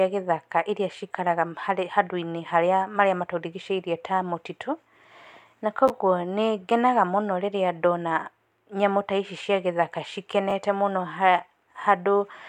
gĩthaka iria cikaraga harĩ, handũinĩ harĩa marĩa matũrigicĩirie ta mũtitũ, na kwoguo nĩngenaga mũno rĩrĩa ndona nyamũ ta ici cia gĩthaka cikenete mũno ha, handũ